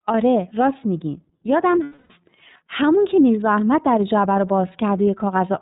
آره راست میگین یادم هست همون که میرزا احمد در جعبه رو باز کرد و یک کاغذ